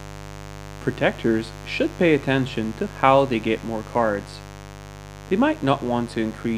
Protectors should pay attention to how they get more cards. They might not want to increase